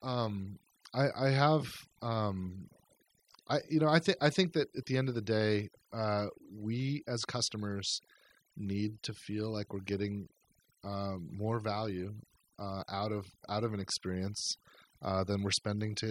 um, I I have. Um, I you know I think I think that at the end of the day, uh, we as customers need to feel like we're getting um, more value uh, out of out of an experience uh, than we're spending to